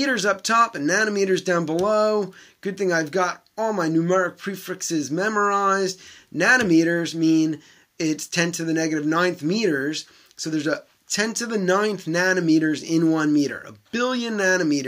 meters up top and nanometers down below. Good thing I've got all my numeric prefixes memorized. Nanometers mean it's 10 to the negative ninth meters. So there's a 10 to the ninth nanometers in one meter, a billion nanometers